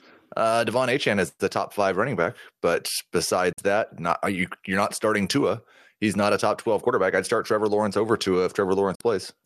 Uh, De'Von Achane is the top five running back, but besides that, not uh, you, you're not starting Tua. He's not a top 12 quarterback. I'd start Trevor Lawrence over Tua if Trevor Lawrence plays.